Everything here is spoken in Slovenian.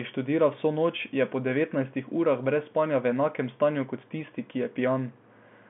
študira vso noč, je po devetnajstih urah brez spanja v enakem stanju kot tisti, ki je pijan.